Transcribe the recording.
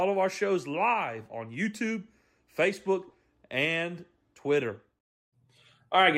all of our shows live on YouTube, Facebook, and Twitter. All right,